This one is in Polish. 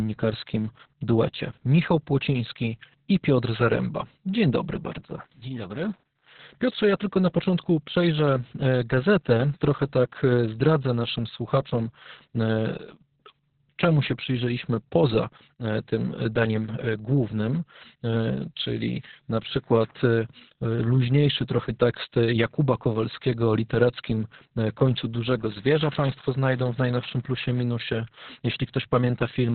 duecie. Michał Płociński i Piotr Zaręba. Dzień dobry bardzo. Dzień dobry. Piotrze, ja tylko na początku przejrzę e, gazetę, trochę tak e, zdradzę naszym słuchaczom e, czemu się przyjrzeliśmy poza e, tym e, daniem e, głównym, czyli na przykład luźniejszy trochę tekst Jakuba Kowalskiego o literackim końcu Dużego Zwierza Państwo znajdą w najnowszym Plusie Minusie. Jeśli ktoś pamięta film